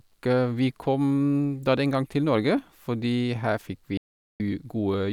vi kom da den gang til Norge fordi her fikk vi gu gode